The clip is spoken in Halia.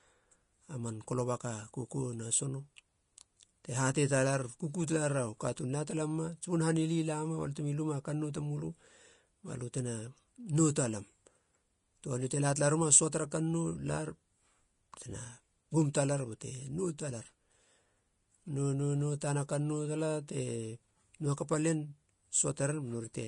man kalobaka kokou sono bate hate talar, kuku talarena katuun, la tala muma ats bun han ili, lamuma balö temi luma kannou tamölö balö tena nou talam. Touhalio te la tala rima, söatera kannou lar bate nou talar. Nou, nou, nou, tana kannou tala te nou hakapa len söate ren ba nori